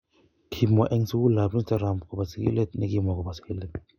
Kimwa en sugulab Instagram kobo sigilet ne kimwa kobo sigilet.